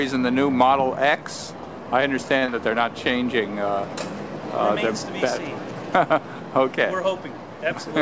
in the new Model X? I understand that they're not changing. Uh, uh, Remains to be seen. okay. We're hoping, absolutely.